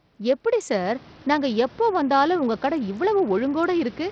எப்படி சார் நாங்க எப்போ வந்தாலும் உங்கக் கடை இவ்வளவு ஒழுங்கோட இருக்கு!